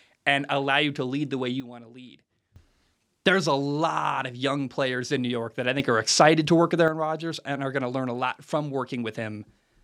and allow you to lead the way you want to lead? there's a lot of young players in New York that I think are excited to work with Aaron Rodgers and are going to learn a lot from working with him.